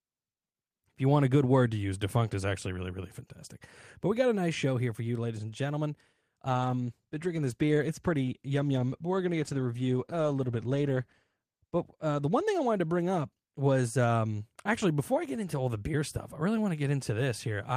If you want a good word to use, defunct is actually really, really fantastic. But we got a nice show here for you, ladies and gentlemen. Um, been drinking this beer. It's pretty yum yum. But we're going to get to the review a little bit later. But uh, the one thing I wanted to bring up was um, actually before I get into all the beer stuff, I really want to get into this here.